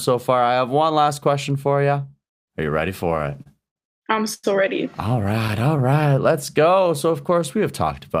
so far. I have one last question for you. Are you ready for it? I'm so ready. All right, all right, let's go. So, of course, we have talked about